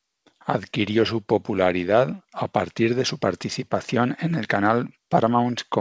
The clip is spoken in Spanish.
Adquirió su popularidad a partir de su participación en el canal Paramount